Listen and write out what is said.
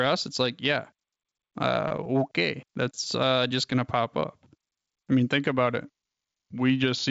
us, it's like, yeah, uh, okay, that's uh, just going to pop up. I mean, think about it. We just see